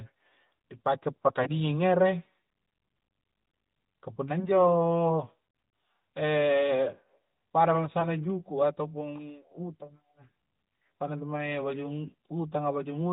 ri pakai dinging ere kah punna injo e pada bangsa na juku a ataupun utanga pada intu mae baju bajungu bajumutanga